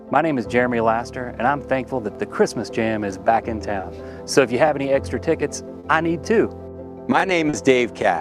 My name is Jeremy Laster, and I'm thankful that the Christmas Jam is back in town. So if you have any extra tickets, I need two. My name is Dave